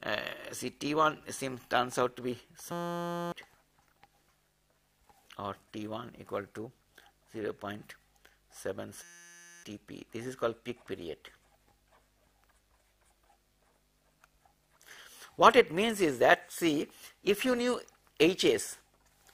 Uh, see T1 seems turns out to be some or T1 equal to 0.772 TP. This is called peak period. What it means is that see if you knew HS